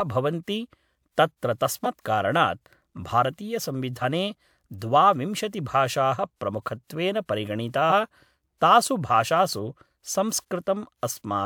भवन्ति तत्र तस्मात् कारणात् भारतीयसंविधाने द्वाविंशतिभाषाः प्रमुखत्वेन परिगणिताः तासु भाषासु संस्कृतम् अस्माभिः